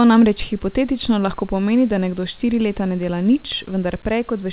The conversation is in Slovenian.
namreč hipotetično lahko pomeni, da nekdo štiri leta ne dela nič, vendar prej kot v